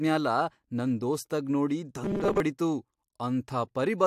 ಮ್ಯಾಲ ನನ್ ದೋಸ್ತಗ್ ನೋಡಿ ದಂಗ ಬಡಿತು ಅಂಥಾಪರಿ